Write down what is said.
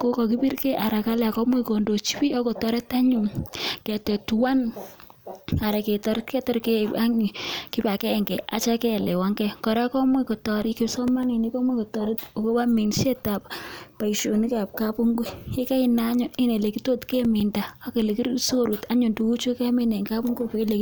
kou yekokibirge anan kondochi biik ak kotoret anyun ketatuan anan ketar kotor keiib kipagenge ak kitya kehelewangee, kora komuch kotoret kipsomaninik komuch kotoret akobo minseet ab boisionik ab kabungui, ye karinai anyun inai oletot keminda sikorut anyun tuguchu kemin en kabungui kou